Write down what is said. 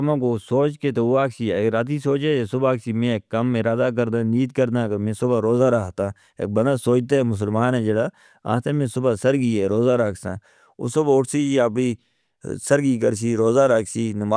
کاموں کو سوچ کے تو وہ اکشی ارادہ سوچے۔ صبح اکشی میں کام ارادہ کردہ نیت کردہ کہ میں صبح روزہ رہتا۔ ایک بندہ سوچتے ہیں مسلمان جیڑا آٹھے میں صبح سرگی ہے روزہ رکھساں۔ اس وقت اٹھسی جی اپنی سرگی کرسی روزہ رکھسی نماز